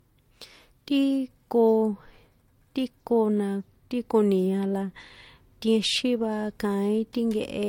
tiiii, ko, ti ko na, ti konia̱ la tienxín va kaín ti nkehe